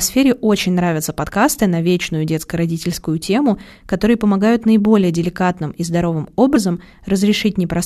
благосфере очень нравятся подкасты на вечную детско-родительскую тему, которые помогают наиболее деликатным и здоровым образом разрешить непростые